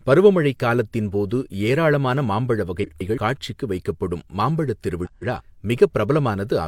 பருவமழைக் காலத்தின்போது ஏராளமான மாம்பழ வகைகள் காட்சிக்கு வைக்கப்படும் மாம்பழத் திருவிழா மிகப் பிரபலமானது